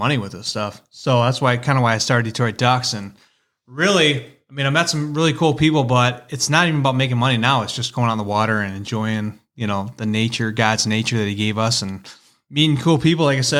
money with this stuff. So that's why kind of why I started Detroit Ducks. And really, I mean, I met some really cool people, but it's not even about making money now. It's just going on the water and enjoying, you know, the nature, God's nature that He gave us, and meeting cool people, like I said,